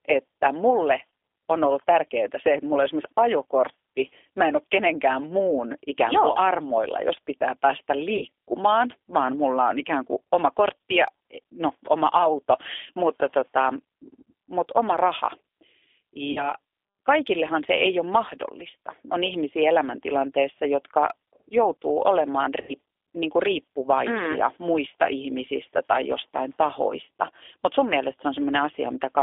että mulle – on ollut tärkeää se, että mulla on esimerkiksi ajokortti. Mä en ole kenenkään muun ikään kuin Joo. armoilla, jos pitää päästä liikkumaan, vaan mulla on ikään kuin oma kortti ja no, oma auto, mutta tota, mut oma raha. Ja kaikillehan se ei ole mahdollista. On ihmisiä elämäntilanteessa, jotka joutuu olemaan riippuvaisia niin kuin riippuvaisia mm. muista ihmisistä tai jostain tahoista. Mutta sun mielestä se on semmoinen asia, mitä